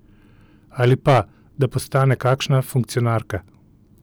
Ali pa, da postane kakšna funkcionarka?